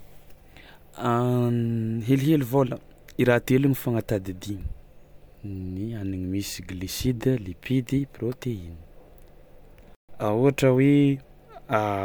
Helihely vôla, i raha telo igny foagna tadidiany ny hanigny misy gliosida, lipidy,